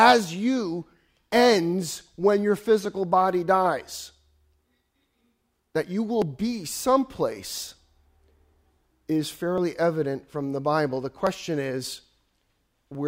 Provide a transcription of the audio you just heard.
as you ends when your physical body dies. That you will be someplace is fairly evident from the Bible. The question is, where